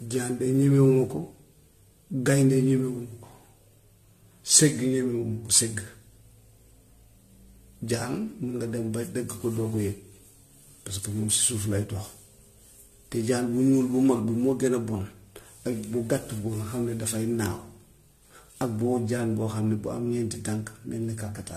Jaan de ñemewuma ko, gaynde ñemewuma ko, segg ñemewuma ko segg. Jaan mun nga dem ba dëgg ko doo ko yëg parce que moom si suuf lay dox te jaan bu ñuul bu mag bi moo gën a bon ak bu gàtt bu nga xam ne dafay naaw, ak boo jaan boo xam ne bu am ñeenti tànk mel ni kakataar